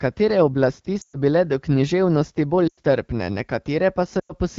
Nekatere oblasti bile do književnosti bolj strpne, nekatere pa so jo